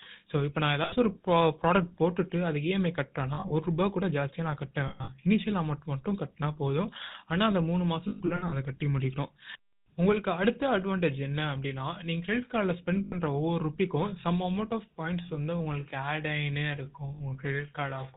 so இப்போ நான் ஏதாச்சும் ஒரு ப்ரா ப்ராடக்ட் போட்டுட்டு அது இஎம்ஐ e கட்டுறேன்னா ஒரு ரூபா கூட ஜாஸ்தியாக நான் கட்ட வேணாம் இனிஷியல் அமௌண்ட் மட்டும் கட்டினா போதும் ஆனால் அந்த மூணு மாதத்துக்குள்ளே நான் அதை கட்டி முடிக்கணும் உங்களுக்கு அடுத்த அட்வான்டேஜ் என்ன அப்படின்னா நீங்கள் கிரெடிட் கார்டில் ஸ்பெண்ட் பண்ணுற ஒவ்வொரு ருப்பிக்கும் சம் அமௌண்ட் ஆஃப் பாயிண்ட்ஸ் வந்து உங்களுக்கு ஆட் ஆகினே இருக்கும் உங்கள் கிரெடிட் கார்டு